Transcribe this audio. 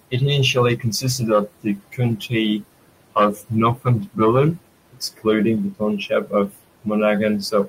It initially consisted of the county of Northumberland, excluding the township of Monaghan South.